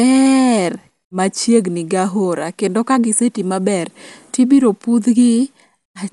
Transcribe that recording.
maber machiegni gahora kendo kagiseti maber tibiro pudhgi